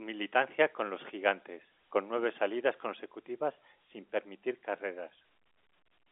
militancia con los Gigantes, con nueve salidas consecutivas sin permitir carreras.